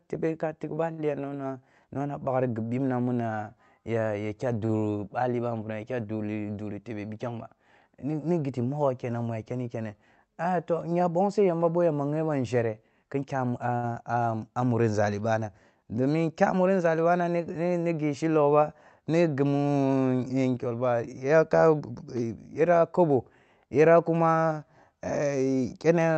tebe ka tighbeliya nongna nongna bakhri gibibna muna yay a kya duri bali bambunum ya kya duru-duri tebe bikyang ba, ni giti mogho kenan muya kenni kene ah to nya bongsi yamba boy amba ghe mam nzhere, ki n kyam a a muri nzali mana, domin kya muri nzali bana, ni-ni-nigi shighog ba, nigemu nkyol bay a ka kobo yerra kuma ekene